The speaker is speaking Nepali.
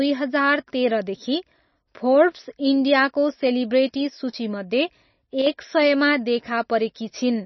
दुई हजार तेह्रदेखि फोर्ब्स इन्डियाको सेलिब्रेटी सूचीमध्ये एक सयमा देखा परेकी छिन्।